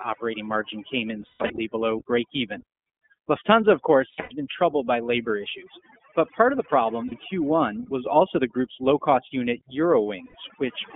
operating margin came in slightly below break even. Lufthansa, of course, has been troubled by labor issues, but part of the problem in Q1 was also the group's low cost unit Eurowings, which